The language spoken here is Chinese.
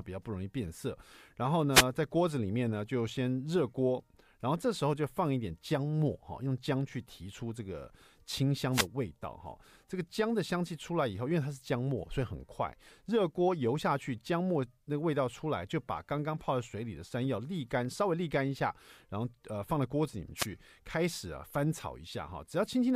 比较不容易变色。然后呢，在锅子里面呢，就先热锅。然后这时候就放一点姜末哈，用姜去提出这个清香的味道哈。这个姜的香气出来以后，因为它是姜末，所以很快。热锅油下去，姜末那个味道出来，就把刚刚泡在水里的山药沥干，稍微沥干一下，然后呃放到锅子里面去开始啊翻炒一下哈，只要轻轻的